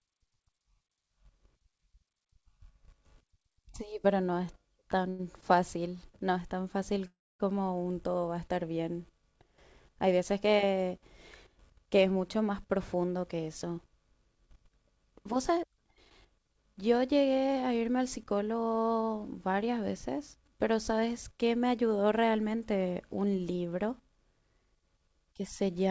Sí, pero no es tan fácil, no es tan fácil como un todo va a estar bien. Hay veces que, que es mucho más profundo que eso. Vos sabés, yo llegué a irme al psicólogo varias veces, pero ¿sabes qué me ayudó realmente? Un libro que se